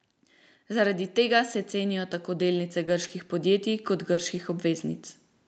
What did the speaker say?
Zaradi tega se cenijo tako delnice grških podjetij kot grških obveznic.